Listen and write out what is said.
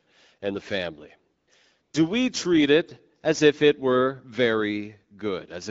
and the family? Do we treat it as if it were very good, as